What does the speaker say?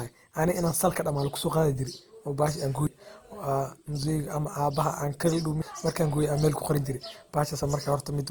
waa daqtarka dadka sacideyni haayo waxaa kamid ah in la helo sir fudud loo nadiifin Karo waa inuu haysto aqoonsi waxaa sido kale